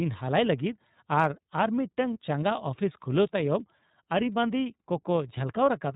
ᱨᱤᱱ ᱦᱟᱞᱟᱭ ᱞᱟᱹᱜᱤᱫ ᱟᱨ ᱟᱨᱢᱤᱫᱴᱟᱝ ᱪᱟᱸᱜᱟ ᱟᱯᱷᱤᱥ ᱠᱷᱩᱞᱟᱹᱣ ᱛᱟᱭᱚᱢ ᱟᱹᱨᱤᱵᱟᱹᱫᱤ ᱠᱚᱠᱚ ᱡᱷᱟᱞᱠᱟᱣ ᱨᱟᱠᱟᱵ